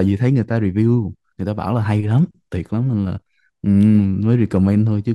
tại vì thấy người ta review người ta bảo là hay lắm tuyệt lắm nên là ừm, mới recommend thôi chứ